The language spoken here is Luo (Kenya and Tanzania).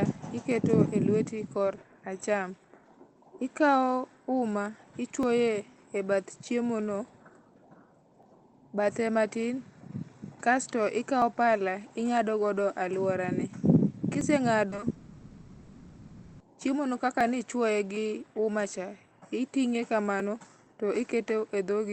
iketo e lweti kor acham. Ikao uma, ichwoye e bath chiemo no, bathe matin kasto ikao pala ing'ado godo alwora ne. Kiseng'ado chiemo no kaka nichwoye gi uma cha, iting'e kamano, to iketo e dhogi